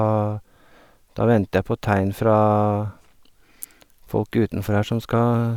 Da venter jeg på tegn fra folket utenfor her som skal